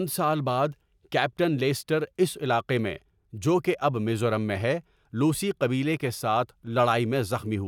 سال بعد، captain Lester اس علاقے میں، جو کہ اب میزورم ہے، لوسی قبیلے کے ساتھ لڑائی میں زخمی